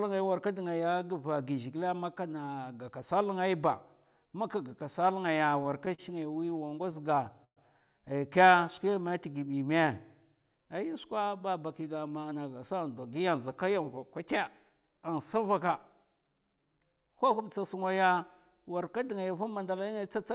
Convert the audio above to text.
ngai war ka dngaya a ghi zhigèlè man ka gaka sal ngai ba, man kaga sal ngaya war ka shik ngaya wi, wa ngoz ga ay kè skwèmè man a tigibi mè? Ay skwa ba bakiga mènè vasa an dwa gi an ɗzaka yam vagwa a sa vaka huhubtsa skwi ngaya war ka dngaya va madalai ngaya tsatsa